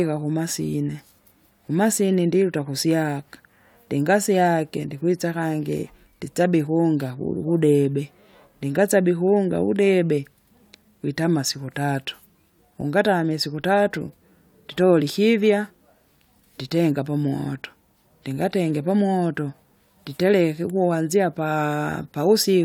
kumasine, kumasine ndiruta kusyaka. ndngasyake ndikwisa kangi nditsabe ikunga kul- kudebe, ndikasebe kuwunga udebe, witama siku tatu, ungatamwe siku tatu, tutole ikivya nditenga apamoto, ndingatenge pamojo, nditereke ukuwanzia paa- pawusiku